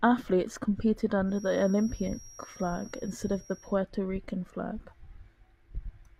Athletes competed under the Olympic Flag instead of Puerto Rican flag.